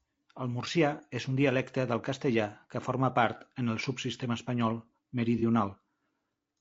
El murcià és un dialecte del castellà que forma part en el subsistema espanyol meridional.